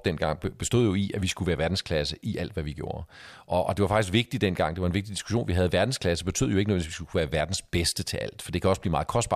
dengang bestod jo i, at vi skulle være verdensklasse i alt, hvad vi gjorde. Og, og det var faktisk vigtigt dengang. Det var en vigtig diskussion. Vi havde verdensklasse, betød jo ikke nødvendigvis, at vi skulle være verdens bedste til alt. For det kan også blive meget kostbart,